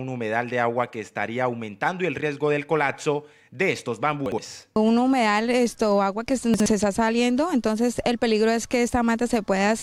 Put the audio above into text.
un humedal de agua que estaría aumentando el riesgo del colapso de estos bambúes. Un humedal, esto, agua que se está saliendo, entonces el peligro es que esta mata se pueda